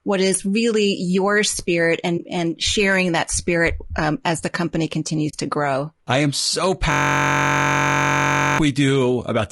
what is really your spirit and, and sharing that spirit um, as the company continues to grow? I am so passionate we do, about